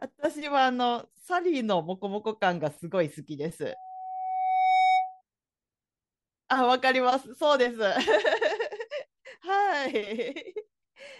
私はあの、サリーのモコモコ感がすごい好きです。あ、わかります。そうです。はい。